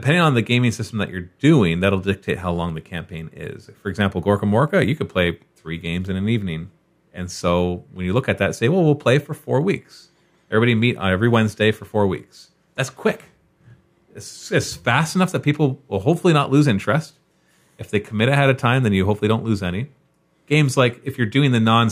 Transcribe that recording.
depending on the gaming system that you're doing, that'll dictate how long the campaign is. For example, Gorkamorka, you could play three games in an evening, and so when you look at that, say, well, we'll play for four weeks. Everybody meet on every Wednesday for four weeks. That's quick. It's, it's fast enough that people will hopefully not lose interest. If they commit ahead of time, then you hopefully don't lose any. Games like if you're doing the non-story